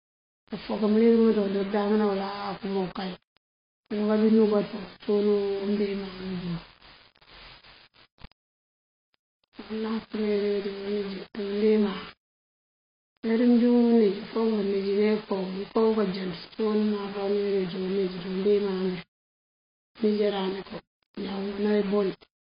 fok mëlik mëënţëmun kúndaŋëná mëláa okëëmoo kay. Këëruka bí núubaţul, cíwun undiman unjoon. Koo unáfánir uwí ţí uníj ţí undiman. Uler uwí mëënjúŋ wí uníj fok këëníjëne inko, inko kánjënţ cíwun unáfánir uwí ţí undiman njá. Káníjáran inko, këëñawëná ibol,